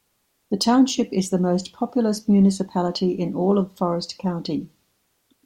The township is the most populous municipality in all of Forest County.